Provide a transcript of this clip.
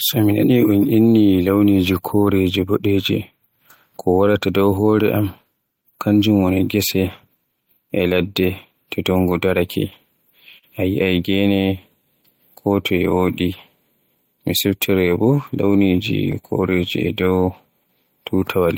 So mi nani un inni launiji koreeje bodeje, ko waraata dow hore am kanjum woni gese e ladde to dungu daraake. A yi'ai gene kotoye woɗi. Mi siftoroya bo launiji koreeje e dow turawa